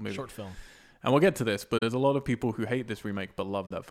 movie. Short film. And we'll get to this, but there's a lot of people who hate this remake but love that first